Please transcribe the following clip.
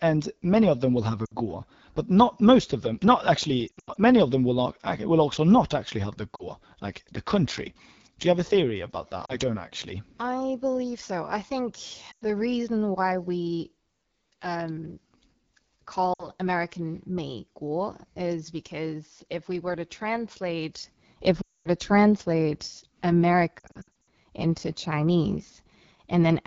and many of them will have a guo, but not most of them. Not actually, not many of them will not, will also not actually have the guo, like the country. Do you have a theory about that? don't actually. I believe so. I think the reason why we um, call American mei guo is because if we were to translate if to translate America into Chinese and then